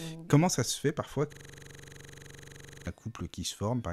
mm. comment ça se fait parfois que un couple qui se forme, par